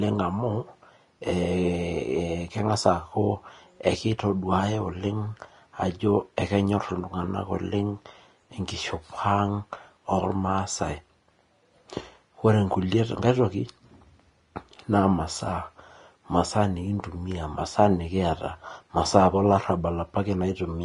amu, ee keng'as aaku ekitoduay oleng ajo ekenyor iltunganak oleng enkishopo ang', ilmaasae. ore enkae toki naa masaa, masaa nikimtumia masaa nikiata, masaa olarabal apake naitumiae